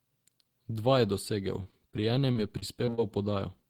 Dva je dosegel, pri enem je prispeval podajo.